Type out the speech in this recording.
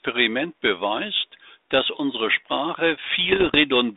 Experiment beweist, dass unsere Sprache viel redundante